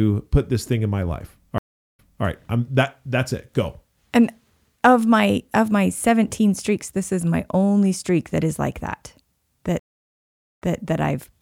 put this thing in my life. All right, I'm that that's it. Go. And of my of my 17 streaks, this is my only streak that is like that. That that I've